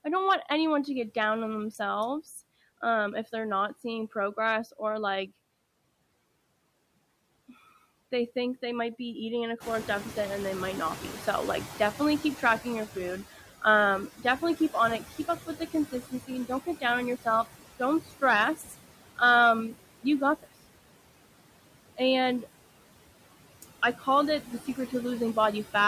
I don't want anyone to get down on themselves um, if they're not seeing progress or like they think they might be eating in a caloric deficit and they might not be. So, like, definitely keep tracking your food. Um, definitely keep on it. Keep up with the consistency and don't get down on yourself. Don't stress. Um, you got this. And I called it the secret to losing body fat